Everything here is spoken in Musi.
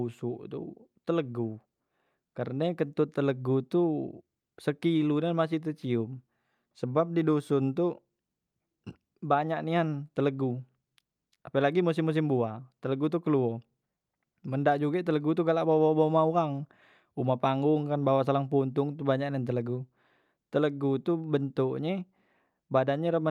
bosok tu telegu, karne kentot telegu tu sekilo nian masih tecium sebab di doson tu banyak nian telegu apelagi musim musim buah telegu tu kluo men dak juge telegu tu galak bawah bawah umah wang, umah panggung kan bawah selang pontong tu banyak nian telegu, telegu tu bentuknye badanye roman